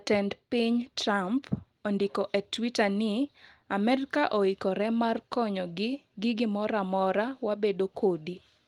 "Jatend piny Trump ondiko e twata ni: ""Amerika oikre mar konyo gi gimoro amora ma wabedo kodi."""